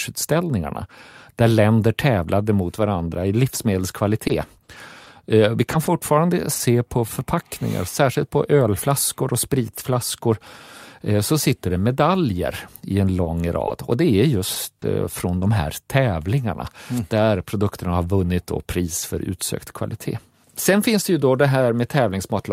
världsutställningarna där länder tävlade mot varandra i livsmedelskvalitet. Eh, vi kan fortfarande se på förpackningar, särskilt på ölflaskor och spritflaskor, Eh, så sitter det medaljer i en lång rad och det är just eh, från de här tävlingarna mm. där produkterna har vunnit då pris för utsökt kvalitet. Sen finns det ju då det här med tävlingsmatlagning